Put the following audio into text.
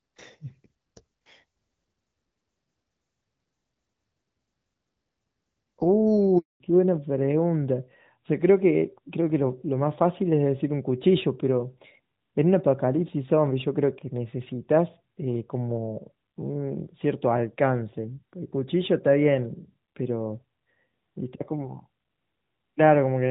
Uy, qué buena pregunta. O sea, creo que, creo que lo, lo más fácil es decir un cuchillo, pero en un apocalipsis zombie yo creo que necesitas eh, como un cierto alcance. El cuchillo está bien, pero estás como... Claro, como que